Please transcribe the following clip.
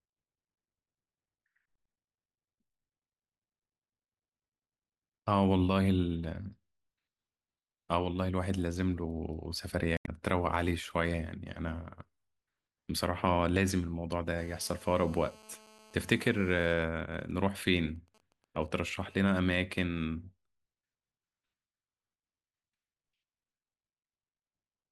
اه والله ال... اه والله الواحد لازم له سفرية تروق عليه شوية يعني انا بصراحة لازم الموضوع ده يحصل في اقرب وقت تفتكر آه، نروح فين او ترشح لنا اماكن